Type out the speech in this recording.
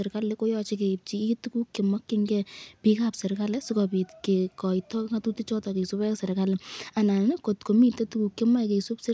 serikalit koyache keebchi it tukuk chemakyinike bikab serikalit, sikobit kikoito ngatutik choton kisub eng serikalit anan